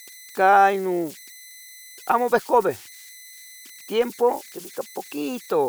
ca inon, amo uecaua, tiempo quivica poquito,